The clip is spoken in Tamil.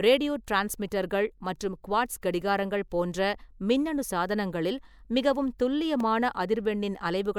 ரேடியோ டிரான்ஸ்மிட்டர்கள் மற்றும் குவார்ட்ஸ் கடிகாரங்கள் போன்ற மின்னணு சாதனங்களில் மிகவும் துல்லியமான அதிர்வெண்ணின் அலைவுகளை